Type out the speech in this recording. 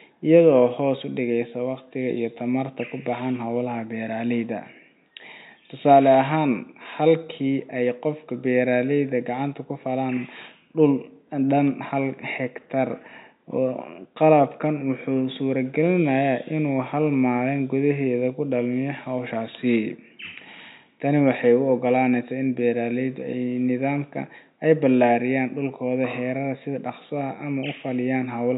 iyaago hoos udiigayo wakhtiiga iyo taamarta xolaha beeraleyda tusaale ahaan halkii ee qofka beeraleyda gacanta ku faalan dhulka daan hal higtaar oo qalabkan wuxu suragaalinaya in uu hal malin gudaahed kudaameyo hawshasi taani waaxey u ogolaaneysa in beeraleydo nidaamka ee bilaariyan dhulkodaa xiraha si daqsa ah ama ufaaliyan xolaha